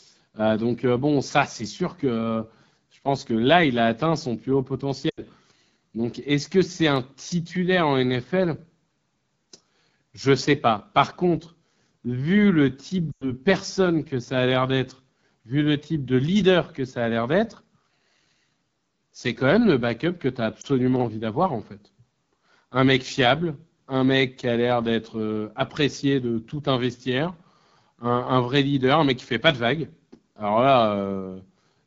Euh, donc euh, bon, ça c'est sûr que euh, je pense que là, il a atteint son plus haut potentiel. Donc est-ce que c'est un titulaire en NFL Je sais pas. Par contre, vu le type personne que ça a l'air d'être, vu le type de leader que ça a l'air d'être, c'est quand même le backup que tu as absolument envie d'avoir en fait. Un mec fiable, un mec qui a l'air d'être apprécié de tout un un, un, vrai leader, un mec qui fait pas de vagues, alors là, euh,